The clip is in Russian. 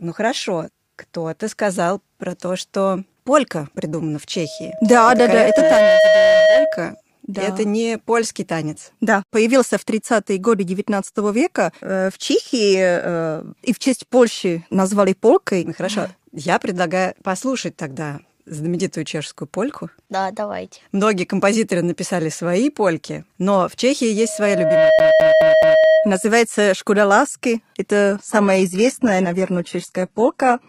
ну хорошо, кто-то сказал про то, что полька придумана в Чехии. Да, это да, корректно? да, это танец, да. Полька да. Это не польский танец. Да. Появился в 30-е годы 19 века э, в Чехии э, и в честь Польши назвали Полькой. Ну, хорошо. Я предлагаю послушать тогда знаменитую чешскую польку. Да, давайте. Многие композиторы написали свои польки, но в Чехии есть своя любимая Называется «Шкода ласки». Это самая известная, наверное, чешская полка –